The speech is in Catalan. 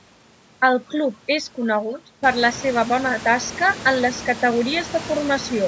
El club és conegut per la seva bona tasca en les categories de formació.